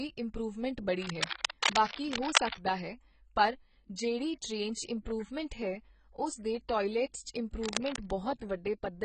ਵੀ improvement ਬੜੀ ਹੈ, ਬਾਕੀ ਹੋ ਸਕਦਾ ਹੈ, ਪਰ ਜਿਹੜੀ ਟਰੇਨ 'ਚ ਇੰਮਪਰੂਵਮੈਂਟ ਹੈ, ਉਸ ਦੇ ਟੋਏਲੈਟਸ 'ਚ ਇੰਮਪਰੂਵਮੈਂਟ ਬਹੁਤ ਵੱਡੇ ਪੱਧਰ